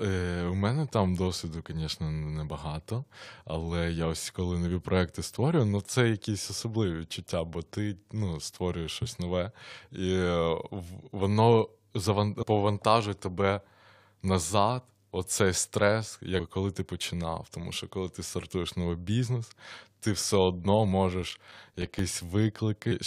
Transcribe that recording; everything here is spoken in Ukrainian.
Е, у мене там досвіду, звісно, небагато, але я ось коли нові проекти створюю, ну це якісь особливі відчуття, бо ти ну, створюєш щось нове, і е, воно повантажує тебе назад, оцей стрес, якби коли ти починав. Тому що коли ти стартуєш новий бізнес, ти все одно можеш якісь виклики,